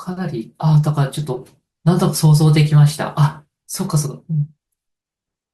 かなり、あ、だからちょっと、なんとなく想像できました。あ、そっかそっか。うん